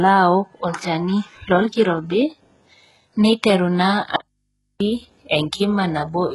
aok olchani lolkirobi, neiteru naa enkima nabo